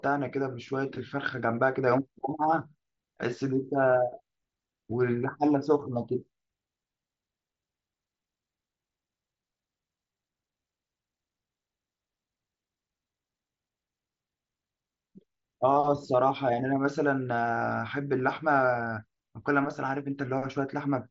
بتاعنا كده بشوية الفرخة جنبها كده يوم الجمعة تحس إن أنت والحلة سخنة كده اه الصراحة يعني أنا مثلا آه، أحب اللحمة أكلها مثلا عارف أنت اللي هو شوية لحمة